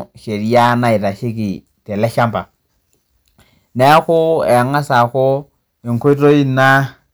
esheriaa naitasheki tale ilshamba, naaku engas aaku enkoitoi ina